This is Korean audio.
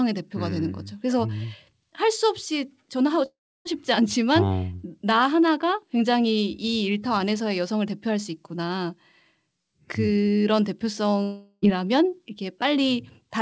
대표가 되는 거죠. 그래서 할 수 없이 저는 하고 싶지 않지만 어. 나 하나가 굉장히 이 일터 안에서의 여성을 대표할 수 있구나. 그런 대표성이라면 이렇게 빨리